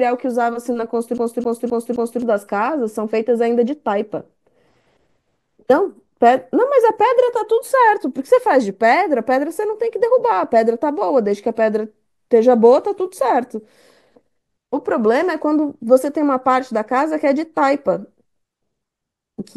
que usava-se na construção. das casas são feitas ainda de taipa. Não, pe- não, mas a pedra tá tudo certo. Porque você faz de pedra, a pedra você não tem que derrubar. A pedra tá boa, desde que a pedra esteja boa, tá tudo certo. O problema é quando você tem uma parte da casa que é de taipa,